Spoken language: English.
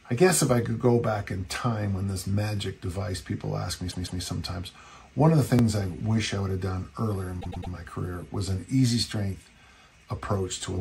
I guess if I could go back in time when this magic device people ask me sometimes, one of the things I wish I would have done earlier in my career was an easy strength approach to